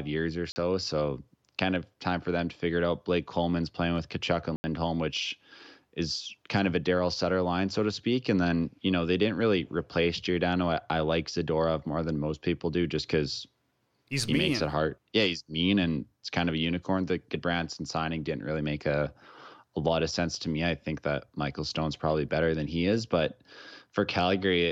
years or so. So kind of time for them to figure it out. Blake Coleman's playing with Tkachuk and Lindholm, which is kind of a Daryl Sutter line, so to speak. And then, you know, they didn't really replace Giordano. I, I like Zadorov more than most people do just because he's he mean. makes it hard. Yeah, he's mean and it's kind of a unicorn. The Branson signing didn't really make a, a lot of sense to me. I think that Michael Stone's probably better than he is, but for Calgary,